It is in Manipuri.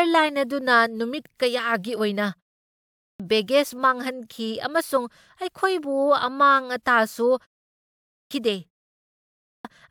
ꯑꯦꯔꯂꯥꯏꯟ ꯑꯗꯨꯅ ꯅꯨꯃꯤꯠ ꯀꯌꯥꯒꯤ ꯑꯣꯏꯅ ꯕꯦꯒꯦꯖ ꯃꯥꯡꯍꯟꯈꯤ ꯑꯃꯁꯨꯡ ꯑꯩꯈꯣꯏꯕꯨ ꯑꯃꯥꯡ ꯑꯇꯥꯁꯨ ꯍꯟꯖꯤꯟꯕꯤꯈꯤꯗꯦ,